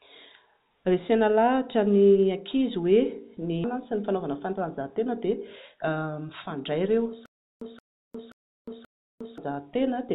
Resena lahatra ny ankizy hoe ny sy ny fanaovana fanatanjahan-tena dia mifandray ireo, izany fanatanjahan-tena dia